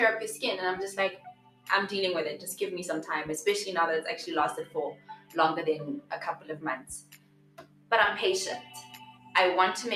up your skin and I'm just like I'm dealing with it just give me some time especially now that it's actually lasted for longer than a couple of months but I'm patient I want to